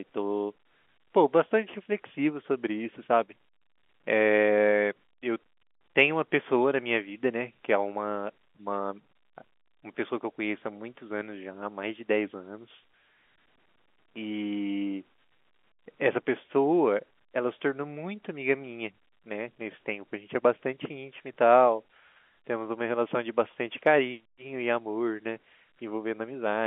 E tô, pô, bastante reflexivo sobre isso, sabe? É, eu tenho uma pessoa na minha vida, né? Que é uma, uma, uma pessoa que eu conheço há muitos anos já, há mais de 10 anos. E. essa pessoa, ela se tornou muito amiga minha, né? Nesse tempo, a gente é bastante íntimo e tal, temos uma relação de bastante carinho e amor, né? Envolvendo amizade.